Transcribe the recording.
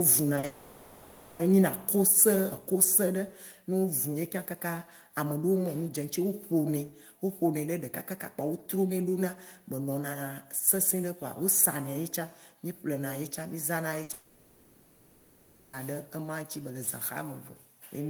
vu na ɖe nyina kose, kose ɖe. Ne wovu ya kakaaa, ameɖewo mɔ nu dze ŋti, wo ƒo nɛ, wo ƒonɛ ɖoɖe kakaka kpoa wo tro nɛ ɖo na be nɔna sesẽ ɖe kpoa wo sana ye tsã, mì ƒlena ye tsã, mì zãna ye tsã ɖe ema ŋti be le zãxa ameve ye mì